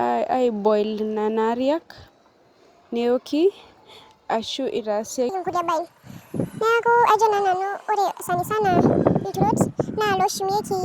aiboil nonaariak neoki ashu itaasieki nkulie baen, neaku ajo na nanu ore sanisana ore lturot na loshumieki